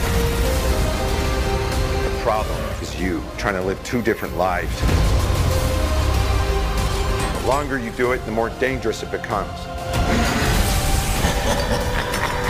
The problem is you trying to live two different lives. The longer you do it, the more dangerous it becomes.